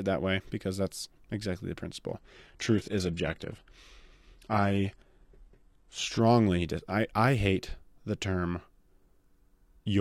it that way because that's exactly the principle. Truth is objective. I strongly dis- I I hate the term your